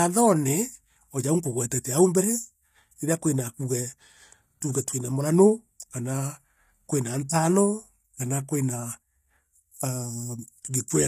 biathone uja ou nkugwetete au mbere, riria kwira tuuge muranu kana kwira ntaano kana kwina aah gikuo ja